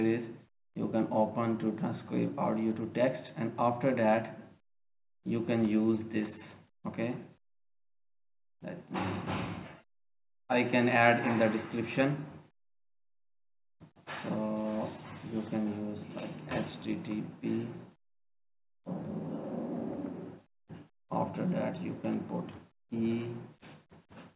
is you can open to transcribe audio to text and after that you can use this okay let me I can add in the description so you can use like http after that you can put e